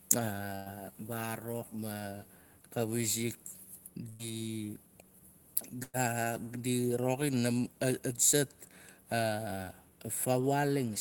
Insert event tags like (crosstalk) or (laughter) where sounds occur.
barak ma ka wizik (hesitation) dit roxin atsak fa waaling